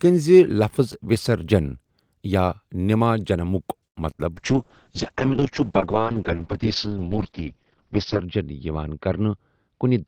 کٔنۍ زِ لفٕظ 'وِسَرجَن' یا 'نِماجَنَمُک' مَطلَب چھُ زِ اَمہِ دۄہ چھُ بھگوان گنپتی سٕنٛزِ مُورتیہِ وِسَرجَن یِوان کَرنہٕ کُنہِ